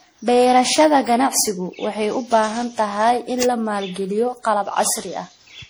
Beerashada ganacsigu waxay u baahan tahay in la maalgeliyo qalab casri ah.